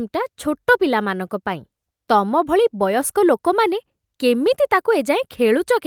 ଗେମ୍‌ଟା ଛୋଟ ପିଲାମାନଙ୍କ ପାଇଁ । ତମ ଭଳି ବୟସ୍କ ଲୋକମାନେ କେମିତି ତା'କୁ ଏ ଯାଏଁ ଖେଳୁଛ